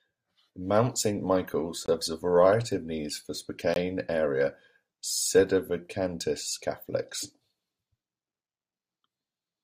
Mount Saint Michael serves a variety of needs for Spokane area sedevacantist Catholics.